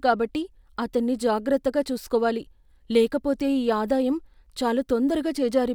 కాబట్టి, అతన్ని జాగ్రత్తగా చూసుకోవాలి లేకపోతే ఈ ఆదాయం చాలా తొందరగా